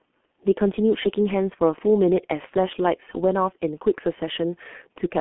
they continued shaking hands for A full minute as flashlights went off in quick succession to